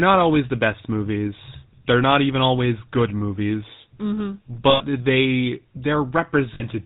not always the best movies. They're not even always good movies, mm-hmm. but they they're representative